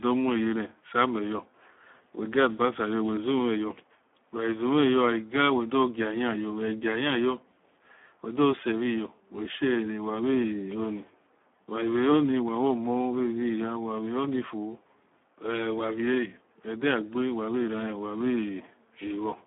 soi wel gia lubusa yor wel zumhen yor wel ghai zu mhen yor oghai gai wel dor gia-iyan yon wel dor se-bhi yor ushie-lere wa bhe le ni bha bhor mon bhe mhihia wa gha lor nifo wa-bhehe edegha-gbe ranle wal bhe lebhor